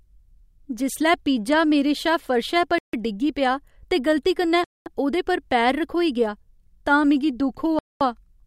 जिसलै पिज्जा मेरे शा फर्शै पर डिग्गी पेआ ते गलती कन्नै ओह्दे पर पैर रखोई गेआ तां मिगी दुख होआ।